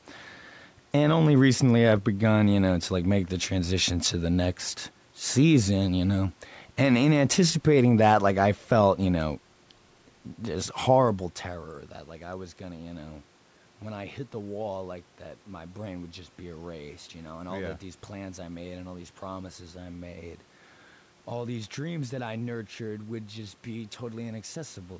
and only recently I've begun, you know, to like make the transition to the next season, you know. And in anticipating that, like I felt, you know, this horrible terror that like I was gonna, you know, when I hit the wall, like that my brain would just be erased, you know, and all yeah. that these plans I made and all these promises I made, all these dreams that I nurtured would just be totally inaccessible